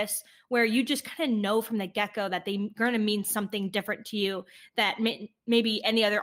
where you just kind of know from the get go that they're going to mean something different to you that may- maybe any other